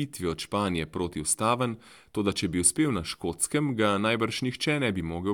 od Španije protiustaven, toda če bi uspel na Škotskem, ga najbrž nihče ne bi mogel